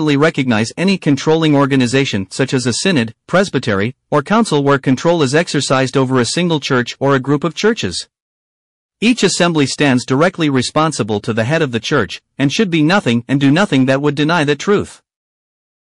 recognize any controlling organization such as a synod, presbytery, or council where control is exercised over a single church or a group of churches. Each assembly stands directly responsible to the head of the church and should be nothing and do nothing that would deny the truth.